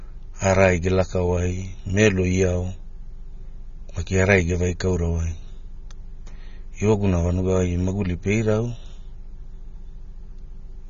araai ge laka wai Melo e iau, maki araai ge vai Kaura wai. Ewagumuna vanugai maguli pe irau,